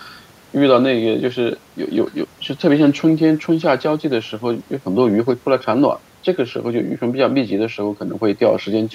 遇到那个就是有有有，就特别像春天春夏交际的时候，有很多鱼会出来产卵，这个时候就鱼群比较密集的时候，可能会钓时间